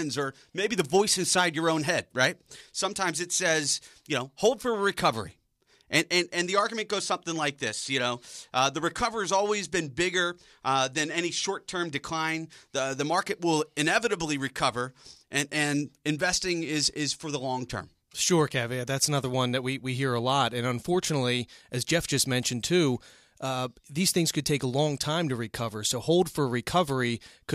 or maybe the voice inside your own head, right? Sometimes it says, you know, hold for recovery. And, and, and the argument goes something like this you know uh, the recovery has always been bigger uh, than any short-term decline the, the market will inevitably recover and, and investing is, is for the long term Sure, caveat. That's another one that we, we hear a lot. And unfortunately, as Jeff just mentioned too, uh, these things could take a long time to recover. So hold for recovery